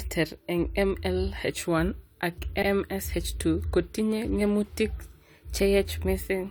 cheterter en MLH1 ak MSH2 kotinye ng'emutik cheyeech missing.